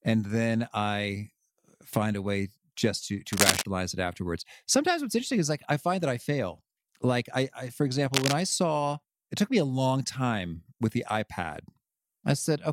and then I find a way just to to rationalize it afterwards. Sometimes what's interesting is like I find that I fail. Like I, I for example, when I saw it took me a long time with the iPad. I said,